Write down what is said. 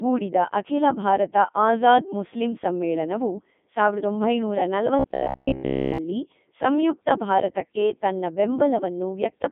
ಒಗ್ಗೂಡಿದ ಅಖಿಲ ಭಾರತ ಆಜಾದ್ ಮುಸ್ಲಿಂ ಸಮ್ಮೇಳನವು ಸಾವಿರದ ಒಂಬೈನೂರ ನಲವತ್ತರ ಏಪ್ರಿಲಿನಲ್ಲಿ ಸಂಯುಕ್ತ ಭಾರತಕ್ಕೆ ತನ್ನ ಬೆಂಬಲವನ್ನು